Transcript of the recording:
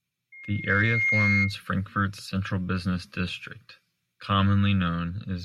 The area forms Frankfurt's central business district, commonly known as